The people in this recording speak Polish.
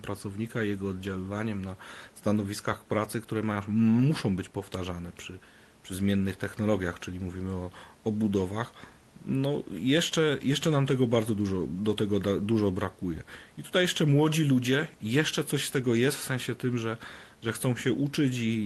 pracownika i jego oddziaływaniem na stanowiskach pracy, które ma, muszą być powtarzane przy, przy zmiennych technologiach, czyli mówimy o, o budowach no jeszcze, jeszcze nam tego bardzo dużo, do tego da, dużo brakuje. I tutaj jeszcze młodzi ludzie, jeszcze coś z tego jest, w sensie tym, że, że chcą się uczyć i,